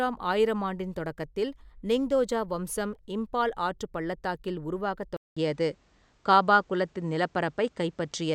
ஆயிரமாண்டின் தொடக்கத்தில், நிங்தோஜா வம்சம் இம்பால் ஆற்றுப் பள்ளத்தாக்கில் உருவாகத் தொடங்கியது, காபா குலத்தின் நிலப்பரப்பைக் கைப்பற்றியது.